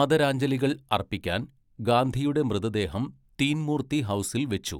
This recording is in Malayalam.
ആദരാഞ്ജലികൾ അർപ്പിക്കാൻ, ഗാന്ധിയുടെ മൃതദേഹം തീൻ മൂർത്തി ഹൗസിൽ വച്ചു.